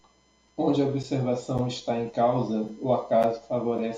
Onde a observação está em causa, o acaso favorece